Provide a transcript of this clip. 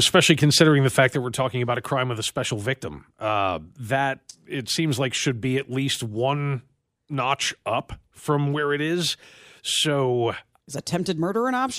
especially considering the fact that we're talking about a crime with a special victim. Uh, that it seems like should be at least one notch up from where it is. So, is attempted murder an option?